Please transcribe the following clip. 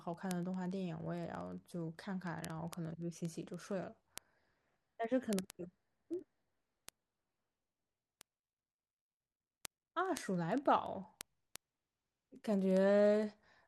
好看的动画电影，我也要就看看，然后可能就洗洗就睡了。但是可能有啊，《鼠来宝》感觉